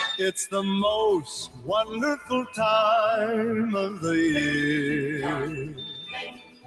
It's the most wonderful time of the year